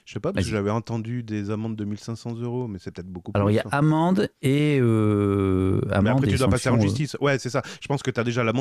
Je sais pas, parce que j'avais entendu des amendes de 1500 euros, mais c'est peut-être beaucoup Alors, il y a hein. amende et. Euh, amende après, et tu dois passer en euh. justice. Ouais, c'est ça. Je pense que tu as déjà l'amende